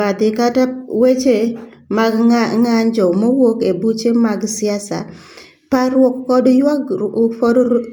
mibadhi kata weche mag ng'anjo mawuok e buche mag siasa, parruok koda